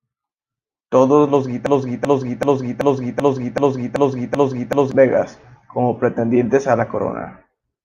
Todos los guitarristas Vegas como pretendientes a la corona.